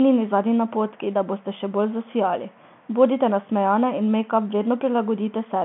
Tinini zadnji napotki, da boste še bolj zasijali: "Bodite nasmejane in mejkap vedno prilagodite